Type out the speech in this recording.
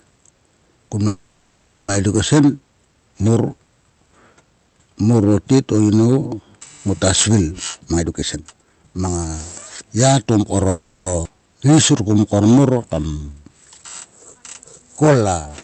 Kun ma edukesen mor. mor o tet o inou. ngota svil mang a edukesen. Mang a ya to mkor o is ruk mkor mor kam kol a